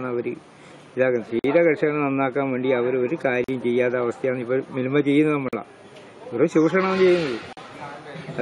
അവർ ഇതാക്കുന്നത് ക്ഷീര കർഷകർ നന്നാക്കാൻ വേണ്ടി അവർ ഒരു കാര്യം ചെയ്യാത്ത അവസ്ഥയാണ് ഇപ്പോൾ മിൽമ ചെയ്യുന്നത് നമ്മളാണ് ഒരു ചൂഷണം ചെയ്യുന്നത്